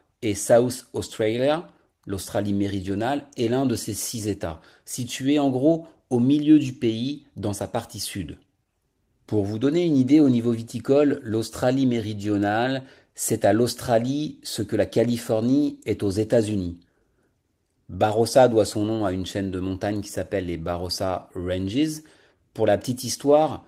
et South Australia, l'Australie méridionale, est l'un de ces six États, situé en gros au milieu du pays, dans sa partie sud. Pour vous donner une idée au niveau viticole, l'Australie méridionale, c'est à l'Australie ce que la Californie est aux États-Unis. Barossa doit son nom à une chaîne de montagnes qui s'appelle les Barossa Ranges. Pour la petite histoire,